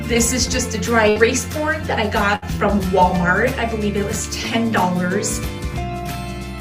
This is just a dry erase board that I got from Walmart. I believe it was $10.